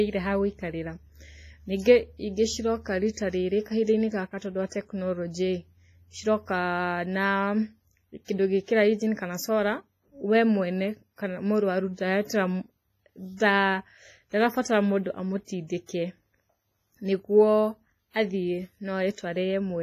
hagũikarĩra. Ningĩ ingĩ ciroka rita rĩrĩ kahinda-inĩ gaka tondũ wa tekinolojĩ-rĩ ciroka cina kĩndũ ũngĩkĩra engine kana solar we mwene kana mũrwaru ndareter mũ nda ndarabatara mũndũ amũtindĩke nĩguo athiĩ noeyetware we